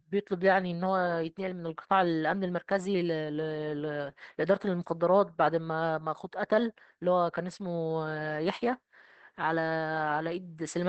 بيطلب يعني ان هو يتنقل من القطاع الامن المركزي ل... ل... ل... لاداره المخدرات بعد ما ما اخوه اتقتل اللي هو كان اسمه آه، يحيى على على ايد سليمان